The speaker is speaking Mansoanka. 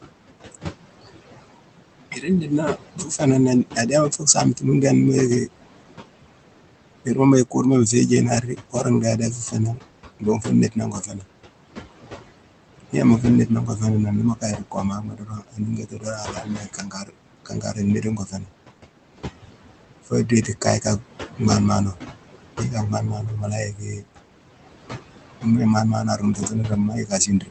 Niir nniidena nfu fé nini, adééma fu saame tuumu ndhééne ni yicki: niirma mu yick kurma mu féé jéye naari, wora ndhééne, adé fu féé nangh, mbhuughune fuu nniidena ngo féénangh. Nii yama fuu nniidena ngo fé ni nangh, ni mu kaye dii koomakhma dorong, aningati dorong, a la dimo yicki kankar-kankar nniide ngo féé nangh. Foo idéti i kaye ka-m-mhanne maano. Ni ka mhanne mhaano, mu la yicki mu yick imane maano a rumtati ni dorong mu yick a siirine.